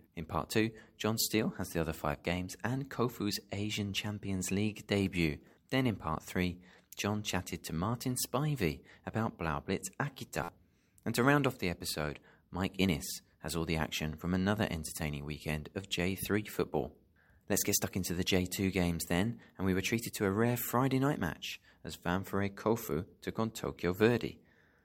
In part two, Jon Steele has the other five games and Kofu's Asian Champions League debut. Then in part three, Jon chatted to Martin Spivey about Blaublitz Akita. And to round off the episode, Mike Innes has all the action from another entertaining weekend of J3 football. Let's get stuck into the J2 games then, and we were treated to a rare Friday night match as Ventforet Kofu took on Tokyo Verdy.